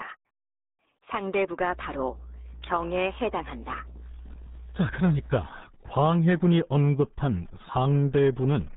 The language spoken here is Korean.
상대부가 바로 경에 해당한다. 자, 그러니까 광해군이 언급한 상대부는